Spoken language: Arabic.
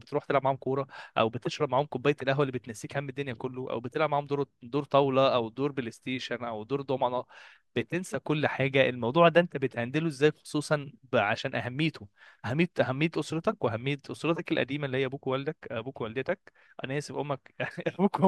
بتروح تلعب معاهم كوره او بتشرب معاهم كوبايه القهوه اللي بتنسيك هم الدنيا كله او بتلعب معاهم دور دور طاوله او دور بلاي ستيشن او دور دومنه بتنسى كل حاجه الموضوع ده انت بتهندله ازاي خصوصا ب- عشان اهميته اهميه اهميه اسرتك واهميه اسرتك القديمه اللي هي ابوك ووالدك ابوك ووالدتك انا اسف امك ابوك